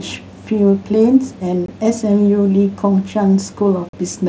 Edgefield Plains and S M U Lee Kong Chian School of Business